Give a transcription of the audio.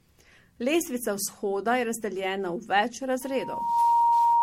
Lestvica vzhoda je razdeljena v več razredov.